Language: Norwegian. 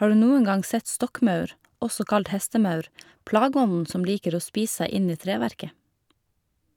Har du noen gang sett stokkmaur, også kalt hestemaur, plageånden som liker å spise seg inn i treverket?